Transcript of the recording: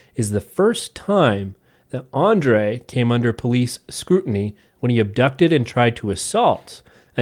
is the first time that Andre came under police scrutiny when he abducted and tried to assault a